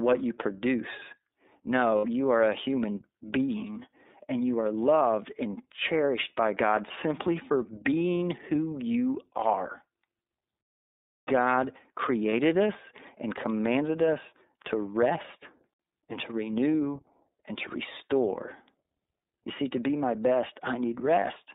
what you produce. No, you are a human being and you are loved and cherished by God simply for being who you are. God created us and commanded us to rest and to renew and to restore. You see, to be my best, I need rest.